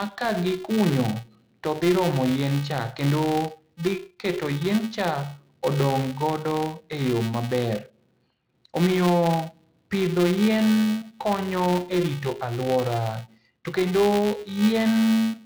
kagikunyo to dhi romo yiencha, kendo dhiketo yiencha odong' godo e yo maber. Omiyo pidho yien konyo e rito aluora, to kendo yien